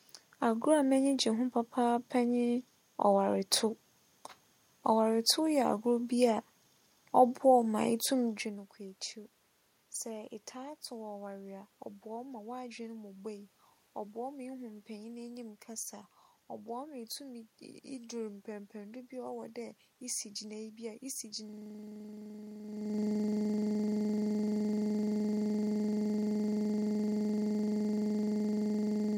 Agor a m'enyi gye ho papaapa nye ͻwaretow. ͻwaretow yɛ agor bi a ͻboa wo ma itum dwen kͻ ekyir. Sɛ etaa tow ͻware a ͻboa wo ma w'adwen mu buei. ͻboa wo ma ihu mpanyin enyim kasa. ͻboa wo ma itum idur mpɛnpɛndo bi a ͻwͻ dɛ isi gyinae bi a, isi gyinae